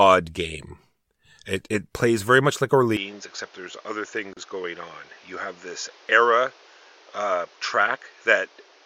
odd game. It it plays very much like Orleans, except there's other things going on. You have this era uh, track that